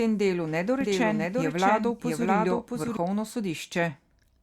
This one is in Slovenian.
tem delu nedorečen, je vlado opozorilo vrhovno sodišče.